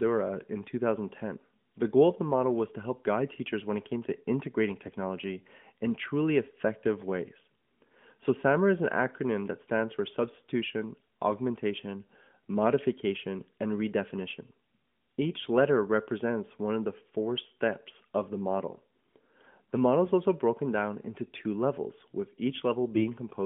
Puentedura in 2010. The goal of the model was to help guide teachers when it came to integrating technology in truly effective ways. So, SAMR is an acronym that stands for substitution, augmentation, modification, and redefinition. Each letter represents one of the four steps of the model. The model is also broken down into two levels, with each level being composed